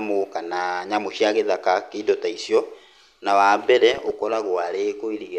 kana nyamũ cia gĩthaka indo ta ũcio. Na wambere ũkoragũo arĩ kũirigĩra